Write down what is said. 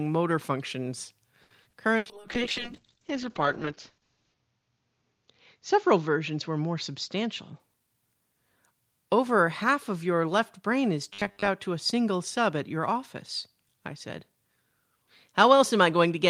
motor functions. Current location his apartment. Several versions were more substantial. Over half of your left brain is checked out to a single sub at your office, I said. How else am I going to get